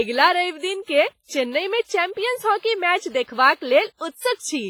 अगिला रविदिनकेँ चेन्नईमे चैंपियंस हॉकी मैच देखबाक लेल उत्सुक छी।